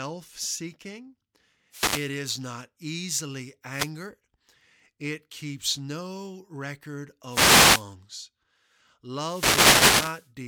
seeking. It is not easily angered. It keeps no record of wrongs. Love does not